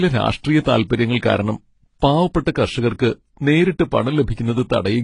രാഷ്ട്രീയ താൽപ്പര്യങ്ങൾ കാരണം പാവപ്പെട്ട കർഷകർക്ക് നേരിട്ട് പണം ലഭിക്കുന്നത് തടയുകാ.